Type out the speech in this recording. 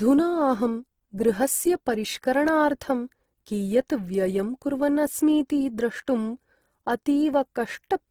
अधुना अहं गृहस्य परिष्करणार्थं कियत् व्ययं कुर्वन् अस्मीति द्रष्टुम् अतीव कष्टप्रदं